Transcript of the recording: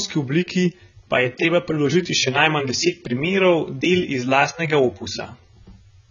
obliki pa je treba priložiti še najmanj deset primerov del iz lastnega opusa.